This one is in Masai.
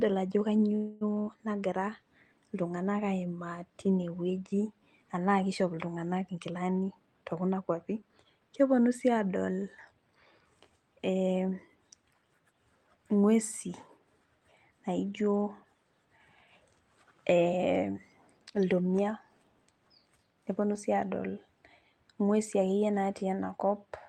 nedol ajo kanyio nagira iltung'anak aimaa tinewueji anaa kishop iltung'anak inkilani tokuna kuapi keponu sii adol eh ing'uesi naijio eh iltomia neponu sii adol ing'uesi akeyie natii enakop